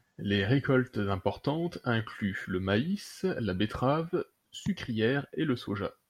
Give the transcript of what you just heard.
Les récoltes importantes incluent le maïs, la betterave sucrière, et le soja.